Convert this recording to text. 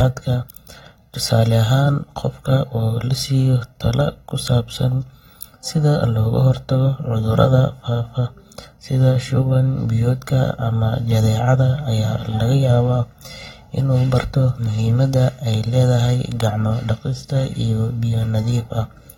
mukhaadaraadka. Tusaale ahaan, qofka oo la siiyo talo ku saabsan sida looga hortago cudurrada faafa sida shuban-biyoodka ama jadeecada ayaa laga yaabaa inuu barto muhiimadda ay leedahay gacmo-dhaqista iyo biyo nadiif ah.